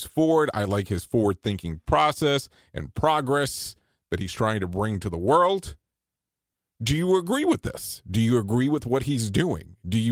forward. I like his forward thinking process and progress that he's trying to bring to the world. Do you agree with this? Do you agree with what he's doing? Do you